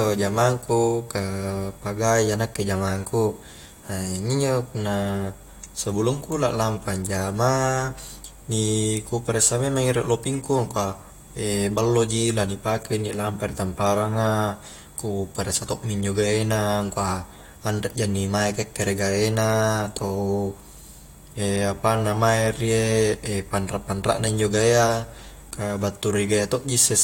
jamang ku ka pagae ja nakke jamangku injo punna sebelungku la lampa anjama ni ku paressa memang i ro' lopingku angkau ballo ji la ni pake inni lampa ri tamparang a ku paressa to'mi injo gae na angkua nare ja inni mae kekkere gae na atau apanna mae riek panrak-panrak na injogae a, ka battu ri gae a to'ji isse